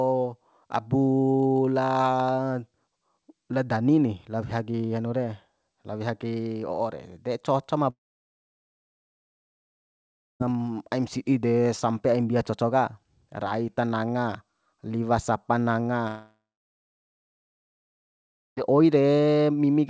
abu la la dani ni lao weha kai hanu re lao weha kai o'o re de cocom aim sidi de sampe aim mbia coco ka rai ta nanga liwa sapa nanga re oi re mimi